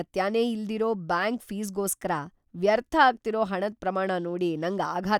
ಅಗತ್ಯನೇ ಇಲ್ದಿರೋ ಬ್ಯಾಂಕ್ ಫೀಸ್ಗೋಸ್ಕರ ವ್ಯರ್ಥ ಆಗ್ತಿರೋ ಹಣದ್‌ ಪ್ರಮಾಣ ನೋಡಿ ನಂಗ್ ಆಘಾತ